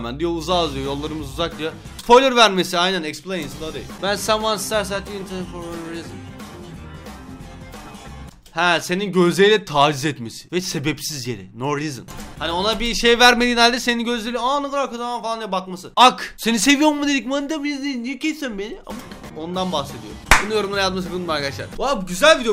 hemen. Diyor uzağız diyor. Yollarımız uzak diyor. Spoiler vermesi aynen. Explains no değil. Ben someone stares at you for a reason. Ha senin gözleriyle taciz etmesi ve sebepsiz yere no reason. Hani ona bir şey vermediğin halde senin gözleriyle aa ne kadar kadar falan diye bakması. Ak seni seviyor mu dedik manita bizi niye kesiyorsun beni? Ondan bahsediyor. Bunu yorumlara yazmayı sakınmayın arkadaşlar. Wow, güzel videomuş,